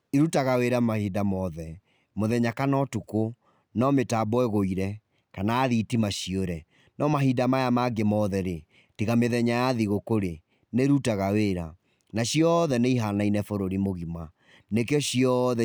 Ĩrutaga wĩra mahinda mothe, mũthenya kana ũtukũ no mĩtambo ĩgũire kana thitima ciũre no mahinda maya mangĩ mothe rĩ tiga mĩthenya ya thigũkũ rĩ nĩrũtaga wĩra naciothe nĩihanaine bũrũri mũgima nĩkĩo ciothe